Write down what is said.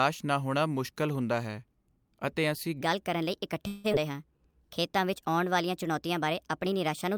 ਨਾ ਹੋਣਾ ਮੁਸ਼ਕਲ ਹੁੰਦਾ ਹੈ, ਅਤੇ ਅਸੀਂ ਗੱਲ ਕਰਨ ਲਈ ਇਕੱਠੇ ਹੁੰਦੇ ਹਾਂ, ਖੇਤਾਂ ਵਿੱਚ ਆਉਣ ਵਾਲੀਆਂ ਚੁਣੌਤੀਆਂ ਬਾਰੇ ਆਪਣੀ ਨਿਰਾਸ਼ਾ ਨੂੰ ਦੂਰ ਕਰਦੇ